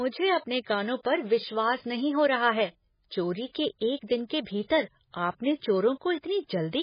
मुझे अपने कानों पर विश्वास नहीं हो रहा है। चोरी के एक दिन के भीतर आपने चोरों को इतनी जल्दी